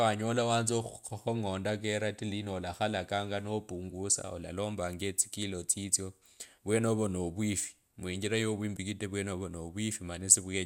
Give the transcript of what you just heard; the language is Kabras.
wanyola wanza okhukhong’o ndaka eratili ino olakhalakanga nobunguza olalombanga etsikilo tsitsio vyenovo no vywifi muinjila yo vywimbikiti vyenovo no vywifi mani